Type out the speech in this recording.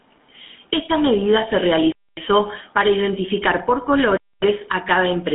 Esta medida se realizó para identificar por colores a cada